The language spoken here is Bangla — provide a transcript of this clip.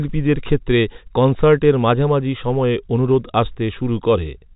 শিল্পীদের ক্ষেত্রে, কন্‌সার্টের মাঝামাঝি সময়ে অনুরোধ আসতে শুরু করে।